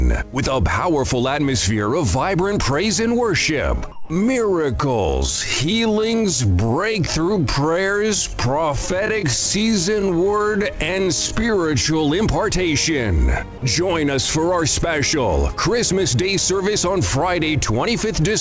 with a powerful atmosphere of vibrant praise and worship, miracles, healings, breakthrough prayers, prophetic season word, and spiritual impartation. Join us for our special Christmas Day service on Friday, 25th